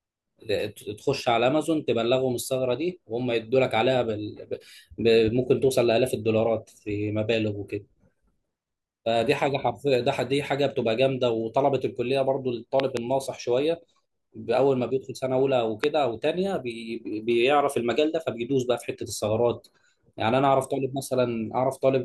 ت- تخش على امازون تبلغهم الثغره دي وهم يدوا لك عليها بال... ب... ب... ممكن توصل لالاف الدولارات في مبالغ وكده فدي حاجه حرفيا ده ح- دي حاجه بتبقى جامده وطلبه الكليه برضو الطالب الناصح شويه باول ما بيدخل سنه اولى وكده او تانية بي بي- بيعرف المجال ده فبيدوس بقى في حته الثغرات يعني انا اعرف طالب مثلا اعرف طالب